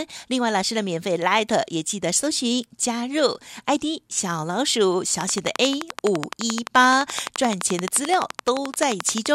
另外，老师的免费 l i t 也记得搜寻加入，ID 小老鼠小写的 A 五一八，赚钱的资料都在其